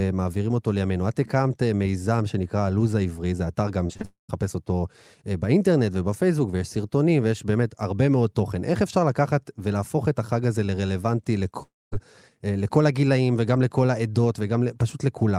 ומעבירים אותו לימינו? את הקמת אה, מיזם שנקרא הלו"ז העברי, זה אתר גם שאפשר לחפש אותו אה, באינטרנט ובפייסבוק, ויש סרטונים, ויש באמת הרבה מאוד תוכן. איך אפשר לקחת ולהפוך את החג הזה לרלוונטי לכל, אה, לכל הגילאים, וגם לכל העדות, וגם פשוט לכולם?